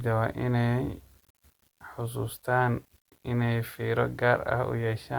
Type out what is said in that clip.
waa inay xusuustaan ??inay fiiro gaar ah u yeeshaan